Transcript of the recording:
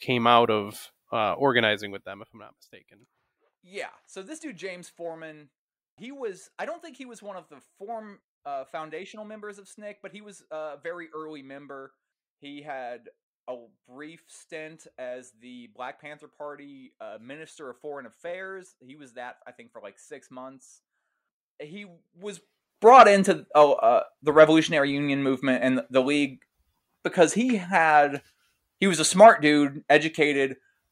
came out of uh, organizing with them, if I'm not mistaken. Yeah. So this dude James Forman, he was I don't think he was one of the form uh, foundational members of SNCC, but he was a very early member. He had a brief stint as the Black Panther Party uh, Minister of Foreign Affairs. He was that, I think, for like six months. He was brought into oh, uh, the Revolutionary Union movement and the League because he had, he was a smart dude, educated,